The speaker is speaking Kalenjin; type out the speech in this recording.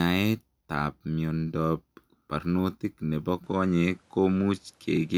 Kanyaet aap miondoop parnotiik nepoo konyeek komuuch kekeer